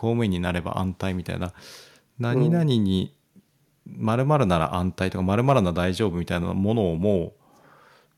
務員になれば安泰みたいな何々に○○なら安泰とか○○なら大丈夫みたいなものをもう